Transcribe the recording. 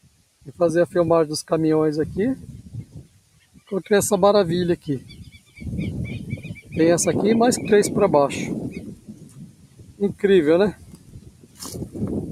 E fazer a filmagem dos caminhões aqui. Coloquei essa maravilha aqui. Tem essa aqui e mais três para baixo. Incrível, né?